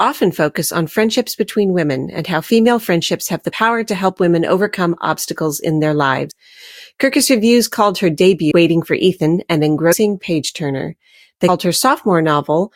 often focus on friendships between women and how female friendships have the power to help women overcome obstacles in their lives. Kirkus Reviews called her debut, Waiting for Ethan, an engrossing page turner. They called her sophomore novel